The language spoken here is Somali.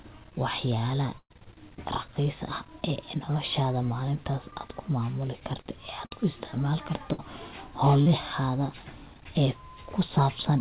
wax yala raaqis ah ee noloshada maalintas ad kumaamuli karto eevad ku isticmaali karto howlahada ee kusabsan